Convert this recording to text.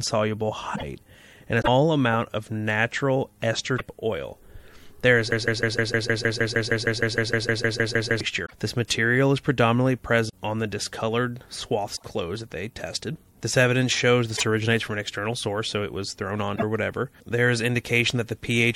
insoluble higher weight, and a small amount of natural ester type oil. There is moisture. This material is predominantly present on the discolored swaths clothes that they tested. This evidence shows the originates from an external source, so it was thrown onto or whatever. There is indication that the pH